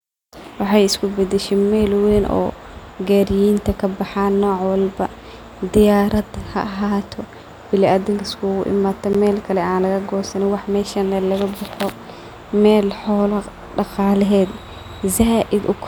Waxay iskubadashe mel weyn oo gariyenta kabaxan noc walbo, diyarad haahato, biliadadanka isuguimaden , mel xola badhan qadala leyihin , dad badhan iskuguimadhan, daqala bahan kajiro , wax badhan lakala ibsanayo , daqala kasocdhan,